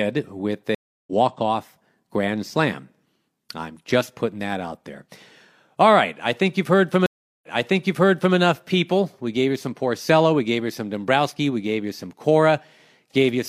did, with walk off grand slam. I'm just putting that out there. All right, I think you've heard from enough people. We gave you some Porcello, we gave you some Dombrowski, we gave you some Cora, gave you